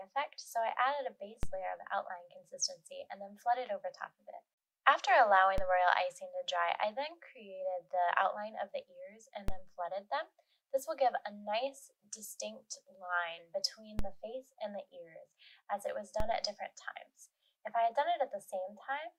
effect, so I added a base layer of outline consistency and then flooded over top of it. After allowing the royal icing to dry, I then created the outline of the ears and then flooded them. This will give a nice distinct line between the face and the ears as it was done at different times. If I had done it at the same time,